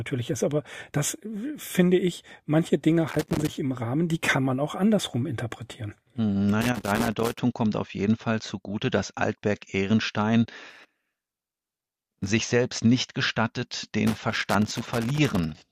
Übernatürliches, aber das äh, finde ich, manche Dinge halten sich im Rahmen, die kann man auch andersrum interpretieren. Hm, naja, deiner Deutung kommt auf jeden Fall zugute, dass Altberg Ehrenstein sich selbst nicht gestattet, den Verstand zu verlieren.